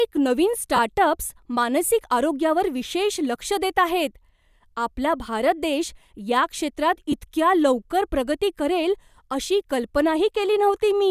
नवीन startups मानसिक आरोग्यावर विशेष लक्ष देत आहेत! आपला भारत देश या क्षेत्रात इतक्या लवकर प्रगती करेल अशी कल्पनाही केली नव्हती मी.